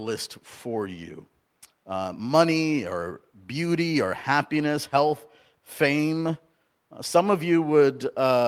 list for you? uh, money or beauty or happiness, health, fame. Uh, some of you would uh,